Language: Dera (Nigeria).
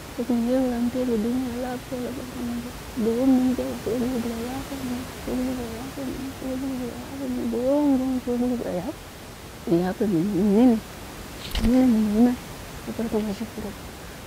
Proguru ye bila mu telke duniya lapiya la barka mondo, bo wom min jabu, mo bila yape mini, proguru bo yape mini, proguru bo yupe mini, ho wai wan gwamwu proguru ka yape mini, bila yape mini wom min yimai la barka mondi pro,